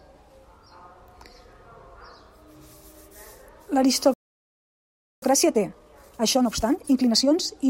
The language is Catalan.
L'aristocràcia té, això no obstant, inclinacions i